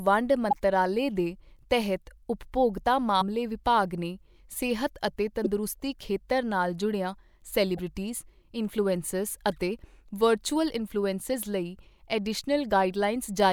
ਵੰਡ ਮੰਤਰਾਲੇ ਦੇ ਤਹਿਤ ਉਪਭੋਗਤਾ ਮਾਮਲੇ ਵਿਭਾਗ ਨੇ ਸਿਹਤ ਅਤੇ ਤੰਦਰੁਸਤੀ ਖੇਤਰ ਨਾਲ ਜੁੜੀਆਂ ਸੈਲੀਬ੍ਰਿਟੀਜ਼, ਇਨਫਲੂਐਂਸਰ ਅਤੇ ਵਰਚੁਅਲ ਇਨਫਲੂਐਂਸਰ ਲਈ ਐਡੀਸ਼ਨਲ ਗਾਈਡਲਾਈਂਸ ਜਾਰੀ